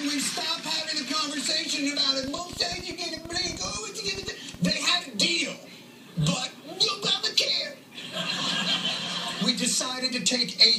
we stop having a conversation about it? Both sides are getting blamed. Oh, it's gonna They had a deal, but Obamacare. we decided to take a